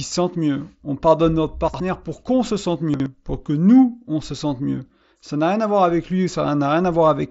se sente mieux. On pardonne notre partenaire pour qu'on se sente mieux, pour que nous, on se sente mieux. Ça n'a rien à voir avec lui, ça n'a rien à voir avec